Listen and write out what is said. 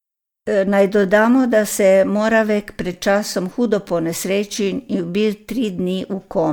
Naj dodamo, da se je Moravek pred časom hudo ponesrečil in bil tri dni v